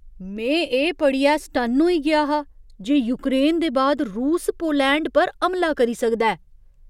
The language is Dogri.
में एह् पढ़ियै सटन्न होई गेआ हा जे यूक्रेन दे बाद रूस पोलैंड पर हमला करी सकदा ऐ।